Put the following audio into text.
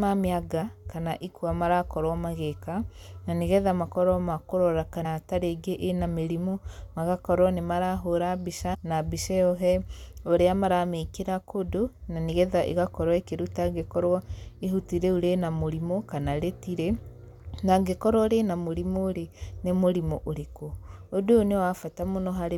ma mĩanga kana ikwa marakorwo magĩĩka, na nĩgetha makorwo ma kũrora kana tarĩngĩ ĩna mĩrimũ, magakorwo nĩ marahũra mbica, na mbica ĩyo he ũrĩa maramĩkĩra kũndũ, na nĩgetha ĩgakorwo ĩkĩruta angĩkorwo ihuti rĩu rĩna mũrimũ, kana rĩtirĩ. Na angĩrwo rĩna mũrimũ rĩ nĩ mũrĩmũ ũrĩkũ. Ũndũ ũyũ nĩ wa bata mũno harĩ